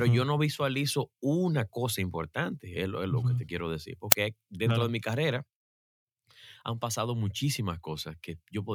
yo no visualizo una cosa importante, es lo, que te quiero decir, porque dentro de mi carrera han pasado muchísimas cosas que yo